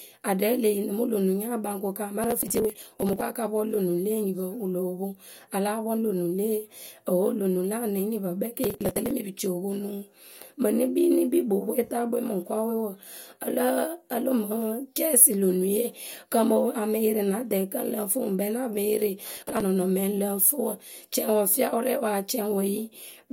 aɖɛ e le yi nɨ mɨ lö nya kpaŋ ko kɨ amarɨ ǝ fɨ dierǝ we omɨ ko a ka pɔ lö le enyipǝ wǝ loo poŋ. A láa pɔ lö nuŋ la anɛŋ nyipǝ kpɛŋ kɨ lǝ̈ tǝ lemi pɨ ci o po nuŋ wǝ. Mǝŋ nɨ kpii nɨ kpii ŋkpǝ wǝpweetaakpwe mɨŋkɔɔwe wɔɔ, ǝ lǝ́ǝ mɨ cɛsɩ lö nuŋye kɨ a mɨ yɩrɩ na dɛ kǝ́ ŋ lǝ ŋ fɨ, ŋwǝ ŋkpɛ la mɨ yɩrɩ kǝ́ lä nɔnɔmɛ ŋ lǝ ŋ fɨ wǝ cɛŋwǝ fiawʊ rɛɛwǝ cɛŋwǝ yi